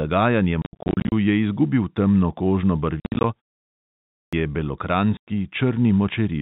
prilagajanjem okolju je izgubil temno kožno barvilo, je belokranjski črni močeril.